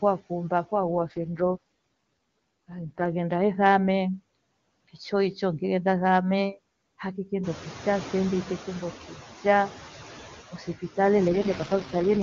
fakumba foaua findo. Kaghenda ithame hicho hicho kighenda ghame haki kindo kichaa stendi hikyo kindo kichaa, hospitali leghende mpaka hospitalinyi